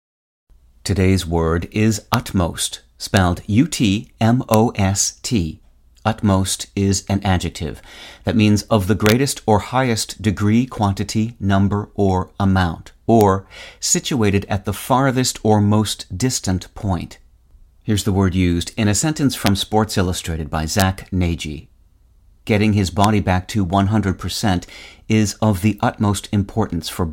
Today's word is utmost, spelled U T M O S T. Utmost is an adjective that means of the greatest or highest degree, quantity, number, or amount, or situated at the farthest or most distant point. Here's the word used in a sentence from Sports Illustrated by Zach Nagy getting his body back to 100% is of the utmost importance for